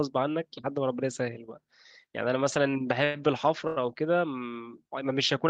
غصب عنك لحد ما ربنا يسهل بقى يعني انا مثلا بحب الحفر او كده مم، مش هيكون